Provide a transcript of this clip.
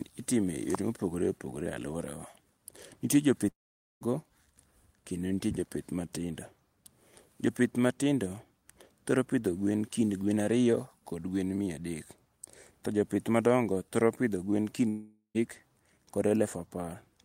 ipidho e yore mopogore opogore e aluorawa. Nitie jopith kendo nitie jopith matindo. Jopith matindo thoro pidho gwen kind gwen ariyo kod gwen miya adek. To jopith madongo thoro pidho gwen kind adek kod elufu apar.